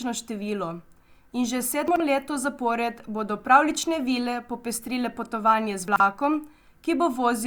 število in že sedmo leto zapored bodo pravljične vile popestrile potovanje z vlakom, ki bo vozil